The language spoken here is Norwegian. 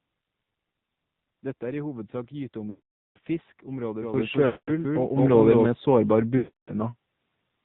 Dette er i hovedsak gyteområder fisk, områder for sjøfugl og områder med sårbar bunnfauna.